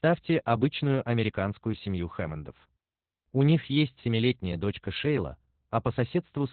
Представьте обычную американскую семью Хэммондов. У них есть семилетняя дочка Шейла, а по соседству с